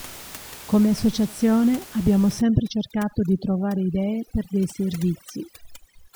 Come associazione abbiamo sempre cercato di trovare idee per dei servizi.